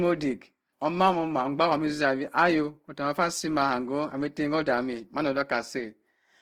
ka odik omma mum omma mdak-o ek ezi-zika ayo ottoku fo asi ma kam etem ko odami-a odo-dok ka si